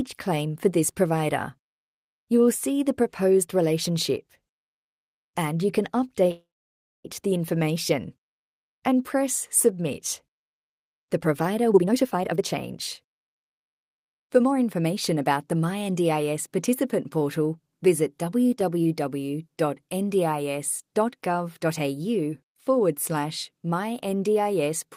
each claim for this provider you will see the proposed relationship. And you can update the information and press Submit. The provider will be notified of the change. For more information about the MyNDIS participant portal, visit www.ndis.gov.au forward slash MyNDIS